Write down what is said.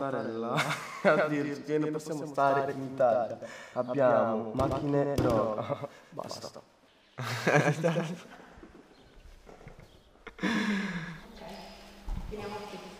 Mattarella a dirci che non possiamo stare in Italia. Abbiamo macchine, droga. Basta. L'Italia. Ok, finiamo qui.